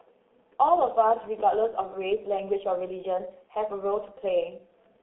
all of us regardless of race language or religion have a role to play